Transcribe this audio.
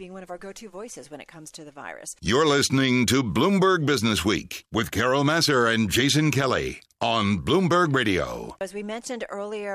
being one of our go to voices when it comes to the virus. You're listening to Bloomberg Business Week with Carol Massar and Jason Kelly on Bloomberg Radio. As we mentioned earlier,